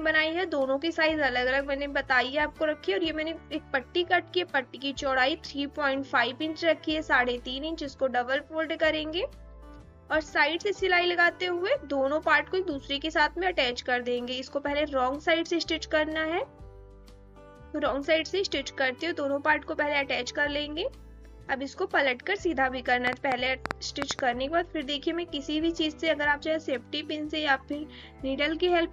बनाई है दोनों की साइज अलग अलग मैंने बताई है आपको रखी और ये मैंने एक पट्टी कट की पट्टी की चौड़ाई 3.5 इंच रखी है साढ़े तीन इंच इसको डबल फोल्ड करेंगे और साइड से सिलाई लगाते हुए दोनों पार्ट को एक दूसरे के साथ में अटैच कर देंगे इसको पहले रॉन्ग साइड से स्टिच करना है रॉन्ग साइड से स्टिच करते हुए दोनों पार्ट को पहले अटैच कर लेंगे अब इसको पलट कर सीधा भी करना है पहले स्टिच करने के बाद फिर देखिए मैं किसी भी चीज़ से अगर आप चाहे सेफ्टी पिन से या फिर नीडल की हेल्प